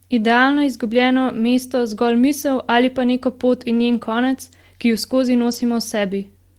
Idealno izgubljeno mesto, zgolj misel, ali pa neko pot in njen konec, ki ju skozi nosimo v sebi?